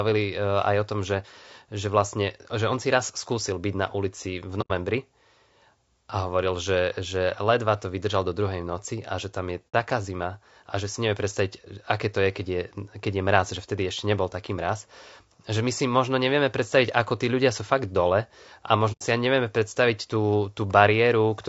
bavili e, aj o tom, že, že vlastne, že on si raz skúsil byť na ulici v novembri a hovoril, že, že ledva to vydržal do druhej noci a že tam je taká zima a že si nevie predstaviť, aké to je keď, je, keď je mraz, že vtedy ešte nebol taký mraz že my si možno nevieme predstaviť, ako tí ľudia sú fakt dole a možno si ani nevieme predstaviť tú, tú bariéru, ktorú